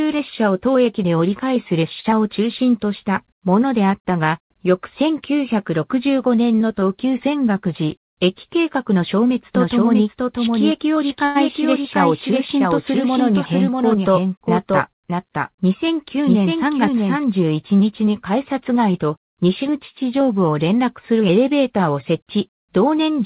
列車を当駅で折り返す列車を中心としたものであったが、翌1965年の東急線学寺駅計画の消滅とともに式駅折り返し列車を中心とするものに変更となった。2009年3月31日に改札外と西口地上部を連絡するエレベーターを設置。同年